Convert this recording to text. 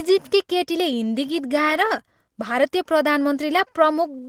इजिप्टकी केटीले हिन्दी गीत गाएर भारतीय प्रधानमन्त्रीला प्रमुग्ध